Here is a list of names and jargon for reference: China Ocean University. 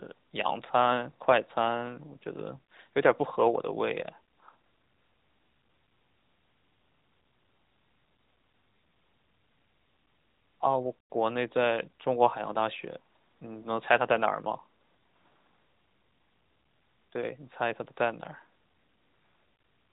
洋餐、快餐，我觉得有点不合我的胃哎。啊，我国内在中国海洋大学，你能猜它在哪儿吗？对，你猜一猜它在哪儿？